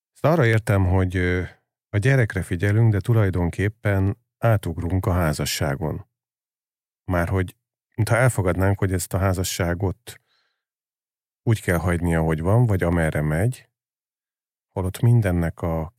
Ezt arra értem, hogy eh, a gyerekre figyelünk, de tulajdonképpen átugrunk a házasságon. Már hogy, mintha elfogadnánk, hogy ezt a házasságot úgy kell hagyni, ahogy van, vagy amerre megy, holott mindennek a